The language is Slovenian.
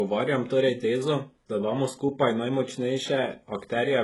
Zagovarjam torej tezo, da damo skupaj najmočnejše akterje